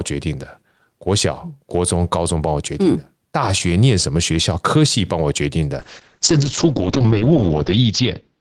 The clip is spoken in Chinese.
决定的，国小、国中、高中帮我决定的，大学念什么学校、科系帮我决定的，甚至出国都没问我的意见。